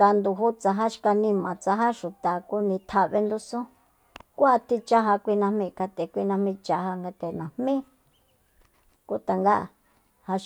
ndujú tsajá xka nima tsajá xuta ku nitja b'endusun ku ja tjichaja kui najmi kjat'e kuinajmi cha ja ngate najmí ku tanga ja